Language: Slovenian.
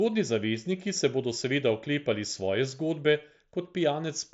Zahodni zavezniki se bodo seveda oklepali svoje zgodbe kot pijanec